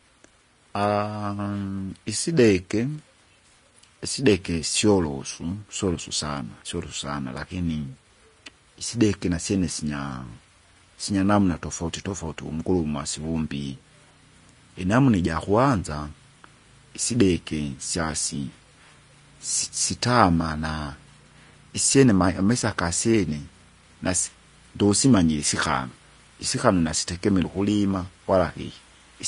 isideke, isideke syolosu, syolosu sana syolosu sana lakini, isideke nasyene sinya sinyanamna tofauti tofauti uvunguruma sivombie, inamna ijakwanza, isideke syasi, si- sitama na, isyene mai- amaisa kasyene, nasi ndosimanye sikana, isikanu nasitegemera ukulima, wala keki,